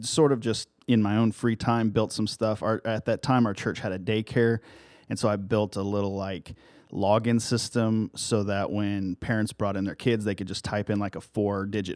sort of just in my own free time built some stuff. Our, at that time, our church had a daycare, and so I built a little like login system so that when parents brought in their kids, they could just type in like a four digit